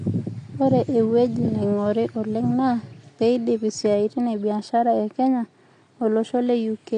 Ore ewueji neingori oleng naa peidipi isiatin e biashara e Kenya olosho le UK.